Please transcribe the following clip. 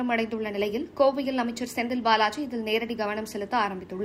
தீவிரமடைந்துள்ள நிலையில் கோவையில் அமைச்சர் செந்தில் பாலாஜி இதில் நேரடி கவனம் செலுத்த ஆரம்பித்துள்ளார்